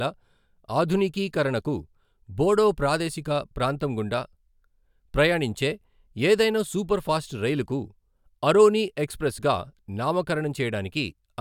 ఆధునికీకరణకు, బోడో ప్రాదేశిక ప్రాంతం గుండా ప్రయాణించే ఏదైనా సూపర్ ఫాస్ట్ రైలుకు అరోని ఎక్స్ప్రెస్ గా నామకరణం చేయడానికి